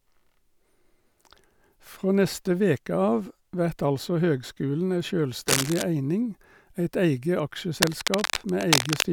Frå neste veke av vert altså høgskulen ei sjølvstendig eining, eit eige aksjeselskap med eige